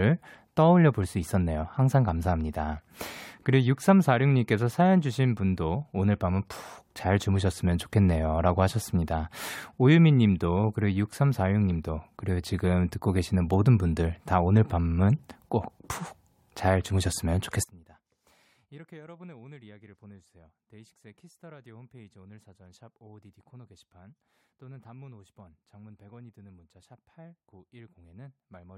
떠올려 볼 수 있었네요. 항상 감사합니다. 그리고 6346님께서 사연 주신 분도 오늘 밤은 푹 잘 주무셨으면 좋겠네요. 라고 하셨습니다. 오유민 님도, 그리고 6346 님도, 그리고 지금 듣고 계시는 모든 분들 다 오늘 밤은 꼭푹 잘 주무셨으면 좋겠습니다. 이렇게 여러분의 오늘 이야기를 보내주세요. 데이식스의 키스터라디오 홈페이지 오늘 사전 샵 OODD 코너 게시판 또는 단문 50원, 장문 100원이 드는 문자 샵 8910에는 말머리